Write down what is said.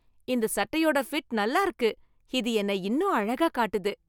இந்த சட்டையோட ஃபிட் நல்லா இருக்கு. இது என்னை இன்னும் அழகா காட்டுது.